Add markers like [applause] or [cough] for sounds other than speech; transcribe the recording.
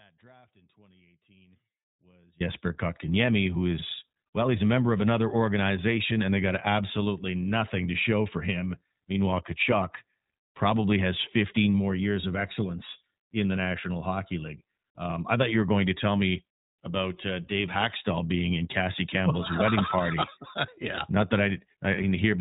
that Jesper Kotkaniemi, who is, well, he's a member of another organization and they got absolutely nothing to show for him. Meanwhile, Tkachuk probably has 15 more years of excellence in the National Hockey League. Um, I thought you were going to tell me about uh, Dave Hakstol being in Cassie Campbell's wedding party. [laughs] yeah. Not that I, did, I didn't hear